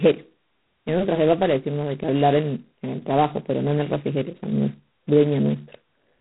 refrigerio. Es nuestra jefa para decirnos de qué hablar en, en el trabajo, pero no en el refrigerio, o sea, no es dueña nuestra.